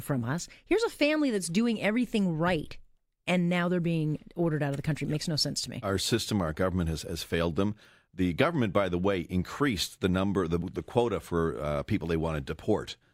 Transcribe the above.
from us. Here's a family that's doing everything right and now they're being ordered out of the country. It makes no sense to me. Our system, our government has, has failed them. The government, by the way, increased the number, the, the quota for uh, people they want to deport